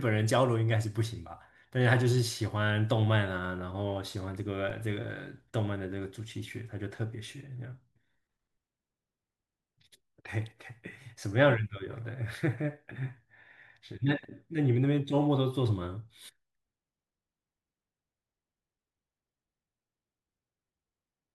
本人交流应该是不行吧，但是他就是喜欢动漫啊，然后喜欢这个这个动漫的这个主题曲，他就特别学这样。对对，什么样的人都有，对，是。那那你们那边周末都做什么？